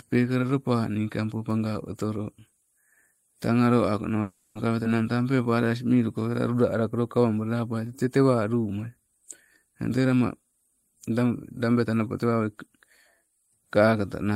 pekala lopa nikampo pagau otola, tang alo akono ninang tang peepo asing miluko wela luwa alakolo kawabalala apuai tee te tewaa lumuli, eng tee namaa labeta napoo kakatanake